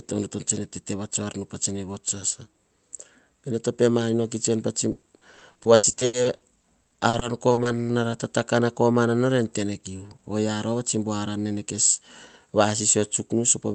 to esh nu. Po va tsi aran komana nara tatakana komana nore tene kiu. Ovia rova atsi bua aran nene kes vasisio tsuk nu pah